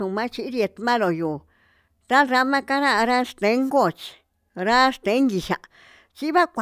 ruumar chiriꞌet maroyo taramacaꞌraꞌrasht engoꞌoch, raꞌaxtenguishaꞌ chibakwan